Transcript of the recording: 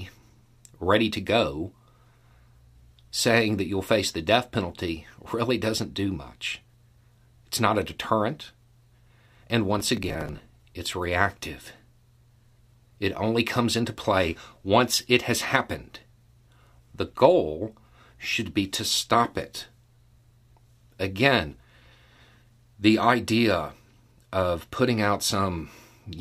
ready to go, saying that you'll face the death penalty really doesn't do much. It's not a deterrent. And once again, it's reactive. It only comes into play once it has happened. The goal should be to stop it, again, the idea of putting out some, you